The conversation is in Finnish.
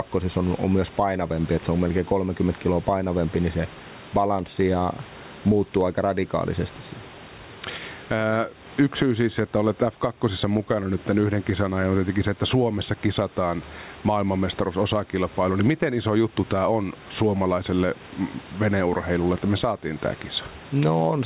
on, on myös painavempi, että se on melkein 30 kiloa painavempi, niin se balanssi ja muuttuu aika radikaalisesti siinä. Ää, äh, yksi syy siis, että olet F2 mukana nyt tämän yhden kisan ajan, on tietenkin se, että Suomessa kisataan maailmanmestaruusosakilpailu, niin miten iso juttu tämä on suomalaiselle veneurheilulle, että me saatiin tämä kisa? No on